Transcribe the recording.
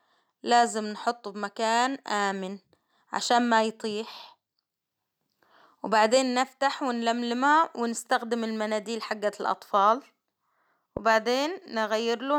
لازم نحطه بمكان آمن ،عشان ما يطيح، وبعدين نفتح ونلملمه ونستخدم المناديل حجت الأطفال، وبعدين نغير له